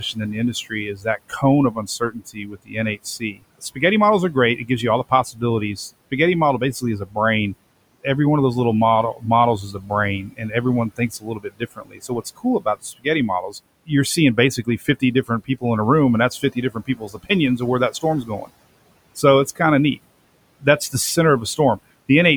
in the industry, is that cone of uncertainty with the NHC. Spaghetti models are great, it gives you all the possibilities. Spaghetti model basically is a brain. Every one of those little model, models is a brain, and everyone thinks a little bit differently. So, what's cool about the spaghetti models, you're seeing basically 50 different people in a room, and that's 50 different people's opinions of where that storm's going. So, it's kind of neat that's the center of a storm. The